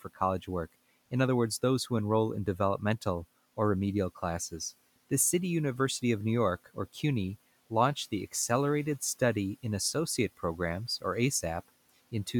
for college work, in other words, those who enroll in developmental or remedial classes. The City University of New York, or CUNY, launched the Accelerated Study in Associate Programs, or ASAP, in